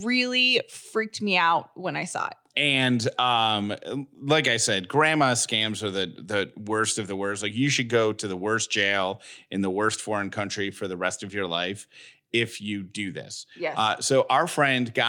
really freaked me out when I saw it and um, like I said, grandma scams are the the worst of the worst. Like you should go to the worst jail in the worst foreign country for the rest of your life if you do this. Yes. Uh, so our friend